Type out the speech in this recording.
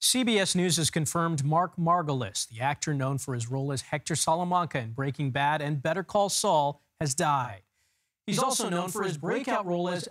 CBS News has confirmed Mark Margolis, the actor known for his role as Hector Salamanca in Breaking Bad and Better Call Saul, has died. He's also known for his breakout role as